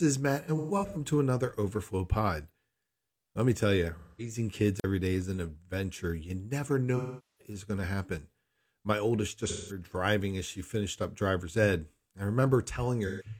is Matt, and welcome to another Overflow Pod. Let me tell you, raising kids every day is an adventure. You never know is going to happen. My oldest just driving as she finished up driver's ed. I remember telling her,